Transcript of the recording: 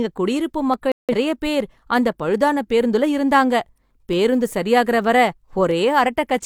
எங்க குடியிருப்பு மக்கள் நிறைய பேர் அந்த பழுதான பேருந்துல இருந்தாங்க, பேருந்து சரியாகுற வரை ஒரே அரட்டை